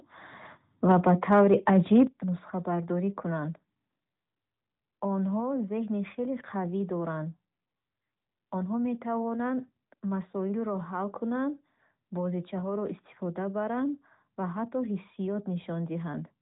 ва ба таври аҷиб нусхабардорӣ кунанд. Онхо зеҳни хеле қавӣ доранд. Онҳо метавонанд масоилро ҳал кунанд, бозичаҳоро истифода баранд ва ҳатто ҳиссиёт нишон диҳанд